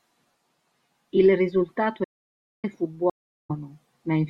Il risultato fu buono ma